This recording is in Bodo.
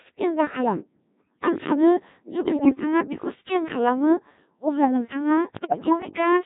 स्केन दाखालाम! आं सानो, जुदि नोंथाङा बेखौ स्केन खालामो, अब्ला नोंथाङा नोंथांनि गासिबो